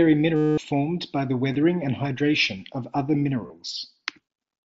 mineral formed by the weathering and hydration of other minerals.